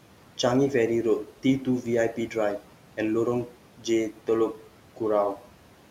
Changi Ferry Road T two V I P Drive and Lorong J Telok Kurau